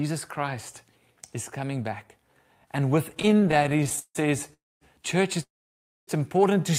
Jesus Christ is coming back. And within that, he says, Church, it's important to